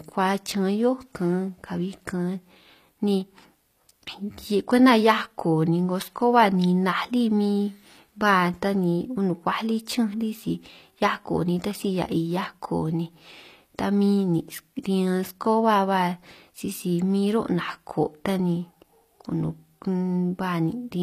kunukua chan hio'ó kaan kabi kaan ni, kwenta hiako ni 'ngo eskoba ninaj lí min ba ta ni kunukuaj lí chanj lí si hiako ni taj si a'i hiako ni, ta min nin' riñan eskoba ba sisi min ro' nako' ta ni kunun' kun ba ni